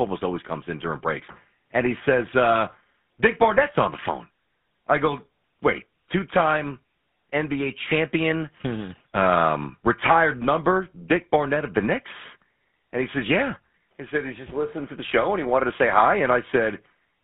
almost always comes in during breaks. And he says, uh, Dick Barnett's on the phone. I go, wait, two time NBA champion, um, retired number, Dick Barnett of the Knicks? And he says, yeah. He said he's just listening to the show and he wanted to say hi. And I said,